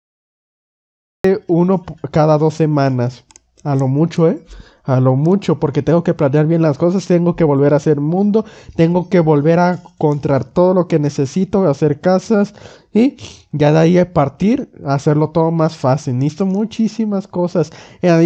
uno cada dos semanas. A lo mucho, ¿eh? A lo mucho, porque tengo que planear bien las cosas, tengo que volver a hacer mundo, tengo que volver a encontrar todo lo que necesito, hacer casas y ya de ahí a partir, hacerlo todo más fácil. Listo, muchísimas cosas. Y ahí